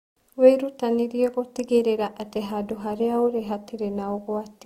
Wĩrutanĩrie gũtigĩrĩra atĩ handũ harĩa ũrĩ hatirĩ na ũgwati!